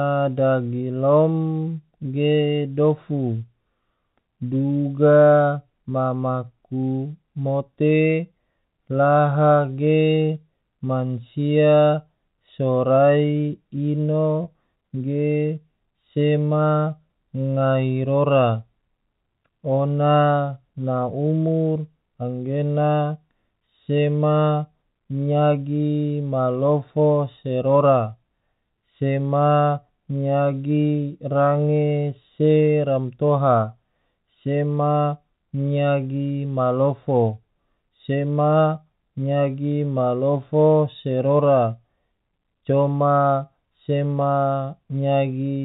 na dagilom ge dofu, duga ma maku mote laha ge mansia sorai ino ge sema ngairora ona na umur anggena sema, nyagi malofo se rora, sema nyagi range se romtoha, sema nyagi malofo, sema nyagi malofo se rora, coma sema nyagi